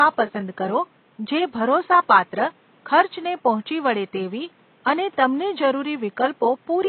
પસંદ કરો જે ભરોસાપાત્ર, ખર્ચને પહોંચી વળે તેવી અને તમને જરૂરી વિકલ્પો પૂરી